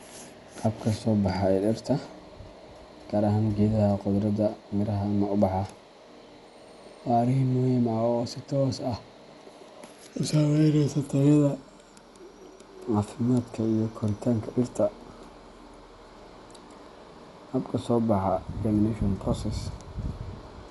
habka soo baxa ee dhirta gaar ahaan geedaha khudradda, miraha ama ubaxa waa arrin muhiim ah oo si toos ah u saameynaysa tayada, caafimaadka iyo koritaanka dhirta. Habka soo baxa germination process